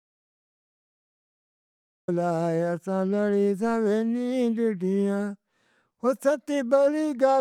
مولا ایساں لڑی جاویں نیند ٹِیاں۔ ستی بھری